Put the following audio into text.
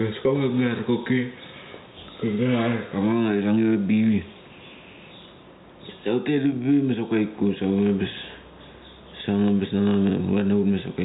Autetivi mosak kuiaku sa angabas, sa angabas